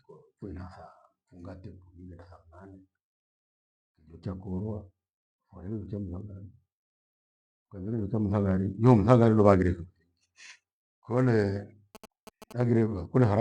chikoro kwinathaa fungate kuliwia thaa mnane. Kijo chakorwa kwahiyo uchami waghara ukavia mtho mthangari nyio mthangari luva haghire. Kole haghire we kuna